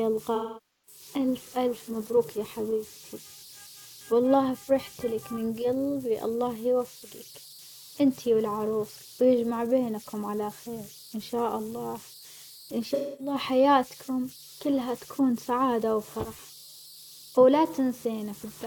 يالغالية، ألف ألف مبروك يا حبيبتي والله فرحتلك من جللبي الله يوفجك، إنت والعروس ويجمع بينكم على خير إن شاء الله، إن شاء حياتكم كلها تكون سعادة وفرح ولا تنسينا في